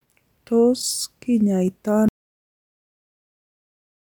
Tos kinyaitaiano